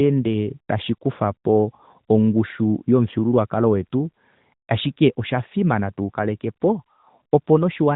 sheende tashikufapo ongushu yomufyuululwakalo wetu ashike oshafimana tuukalekepo opo noshiwana